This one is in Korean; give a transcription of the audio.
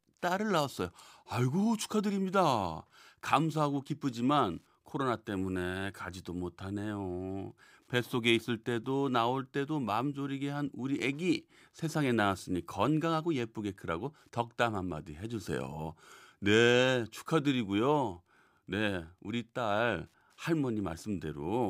딸을 낳았어요. 아이고 축하드립니다. 감사하고 기쁘지만 코로나 때문에 가지도 못하네요. 뱃속에 있을 때도 나올 때도 마음 졸이게 한 우리 애기 세상에 나왔으니 건강하고 예쁘게 크라고 덕담 한마디 해주세요. 네 축하드리고요. 네 우리 딸 할머니 말씀대로